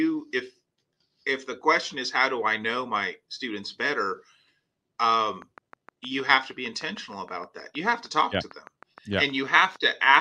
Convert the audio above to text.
you if if the question is how do i know my students better um you have to be intentional about that you have to talk yeah. to them yeah. and you have to ask